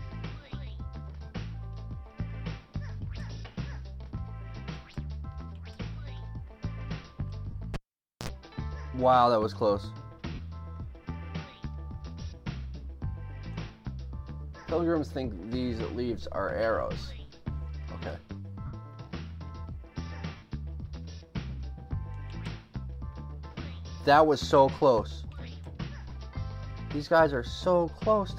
Wow, that was close. Pilgrims think these leaves are arrows. Okay. That was so close. These guys are so close